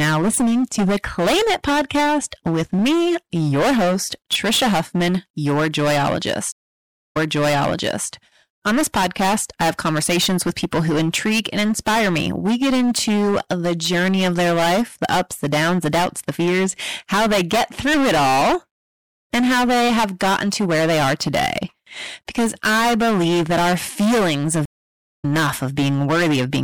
now listening to the Claim It podcast with me, your host, Trisha Huffman, your joyologist. On this podcast, I have conversations with people who intrigue and inspire me. We get into the journey of their life, the ups, the downs, the doubts, the fears, how they get through it all, and how they have gotten to where they are today. Because I believe that our feelings of enough, of being worthy, of being